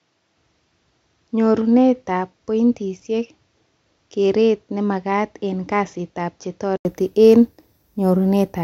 Nyorunetab pointishekab keret nemagat eng kasitab chetoreti eng nyurunetab